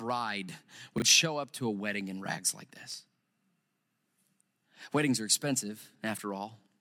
bride would show up to a wedding in rags like this? Weddings are expensive, after all.